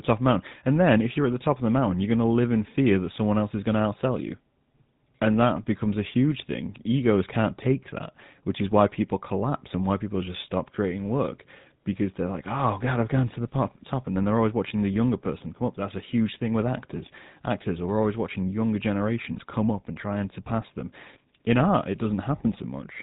top of the mountain. And then, if you're at the top of the mountain, you're going to live in fear that someone else is going to outsell you. And that becomes a huge thing. Egos can't take that, which is why people collapse and why people just stop creating work because they're like, oh, God, I've gone to the top. And then they're always watching the younger person come up. That's a huge thing with actors. Actors are always watching younger generations come up and try and surpass them. In art, it doesn't happen so much